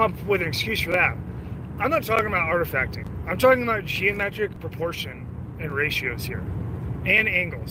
up with an excuse for that. I'm not talking about artifacting. I'm talking about geometric proportion and ratios here and angles.